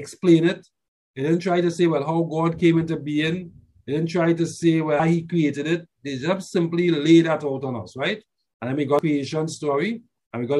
explain it. It didn't try to say, well, how God came into being. It didn't try to say, well, why he created it. They just simply laid that out on us, right? And then we got creation story, and we got